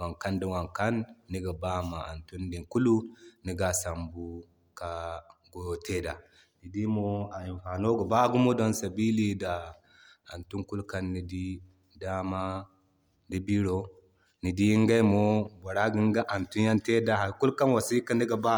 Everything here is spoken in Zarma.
wakan da wokan niga ba nima hantumi kulu niga sambu ki goyo te da. Ni dii mo a imfano giba gumo don sabili da hantumi kulkan ni dii dama ni dii wo ni dii bora ginga hantumiyan te da hankulkan wasika niga ba